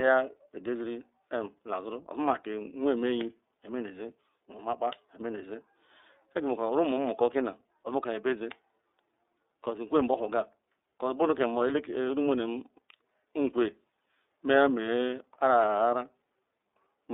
owo-edeziri yada heru obu ba ke nwen enyi menezi mobu akpa menezi nhe ke meko rumo mako kita owen mako nhe bezi because nkwe behuga because budu kam omuwene nkwe muna mea qhara gharaghara